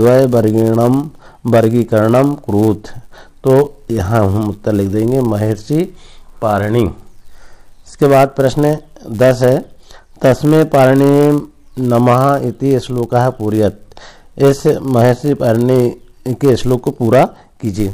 वर्गीणम वर्गीकरणम क्रूथ तो यहाँ हम उत्तर लिख देंगे महर्षि पारणी इसके बाद प्रश्न दस है तस्में पारणी नमः इति श्लोक है पूरियत इस महर्षि पारणी के श्लोक को पूरा कीजिए